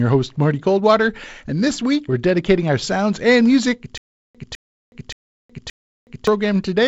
your host, Marty Coldwater, and this week we're dedicating our sounds and music program today